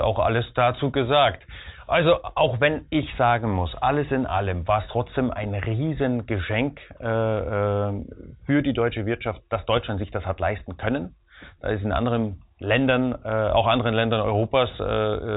auch alles dazu gesagt. Also auch wenn ich sagen muss, alles in allem war es trotzdem ein Riesengeschenk äh, äh, für die deutsche Wirtschaft, dass Deutschland sich das hat leisten können. Da ist in anderen Ländern, äh, auch anderen Ländern Europas, äh, äh